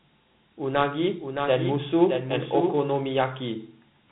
Unagi Tenmusu and Okonomiyaki